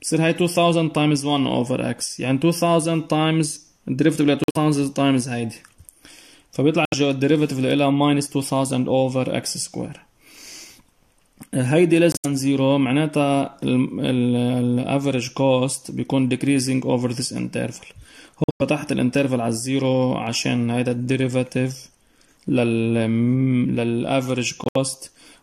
بصير هاي 2000 تايمز 1 اوفر اكس يعني 2000 تايمز الديريفاتيف ل 2000 تايمز هيدي فبيطلع الديريفاتيف لها ماينس 2000 اوفر اكس سكوير هيدي ليس ذان زيرو معناتها الافرج كوست بيكون decreasing اوفر this interval هون فتحت الانترفل على الزيرو عشان هيدا الديريفاتيف لل للافريج كوست